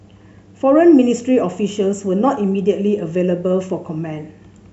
foreign ministry officials were not immediately available for comment